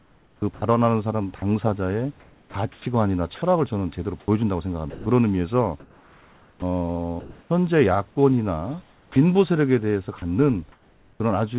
그 발언하는 사람 당사자의 가치관이나 철학을 저는 제대로 보여준다고 생각합니다. 그런 의미에서 어 현재 야권이나 진보 세력에 대해서 갖는 그런 아주